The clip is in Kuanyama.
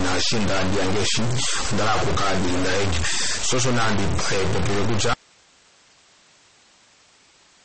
ndina eshi ondahala ndhihange eshi ondahala ndikale ndili ngahenya shoo osho nee haipopile kutya